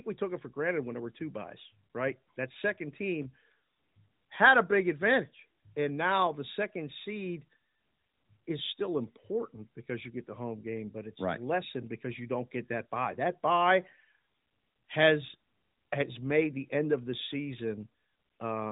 we took it for granted when there were two buys, right? That second team had a big advantage. And now the second seed is still important because you get the home game, but it's right. lessened because you don't get that buy. That buy has has made the end of the season uh,